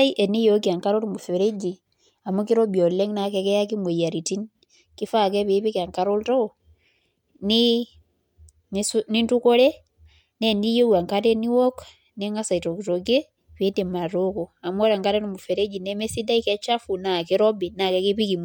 teniyooki enkare ormuseregi amu kirobi oleng' naa kakiyaki imoyiaritin, kifaa ake pee ipik enkare oltoo nintukore naa teniyieu enkare niook ning'as aitokitokie piidim atooko amu ore enkare olmusereji nemesidai kechafu naa kirobi naa kakipik